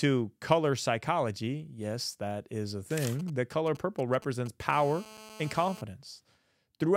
to color psychology, yes, that is a thing, the color purple represents power and confidence. Throughout